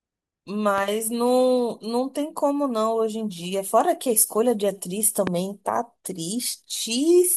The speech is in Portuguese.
Mas não, não tem como não hoje em dia. Fora que a escolha de atriz também tá tristíssima.